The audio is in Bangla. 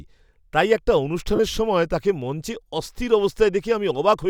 তাই একটা অনুষ্ঠানের সময়ে তাকে মঞ্চে অস্থির অবস্থায় দেখে আমি অবাক